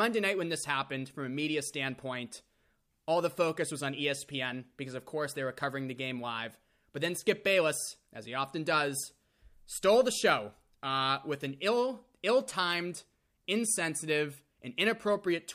Monday night, when this happened, from a media standpoint, all the focus was on ESPN because, of course, they were covering the game live. But then Skip Bayless, as he often does, stole the show uh, with an ill, ill-timed, insensitive, and inappropriate